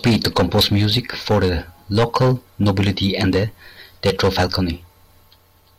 paid to compose music for the local nobility and the Teatro Falconi.